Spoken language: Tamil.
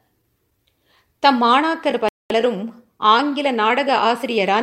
தம் மாணாக்கர் பலரும் ஆங்கில நாடக ஆசிரியரான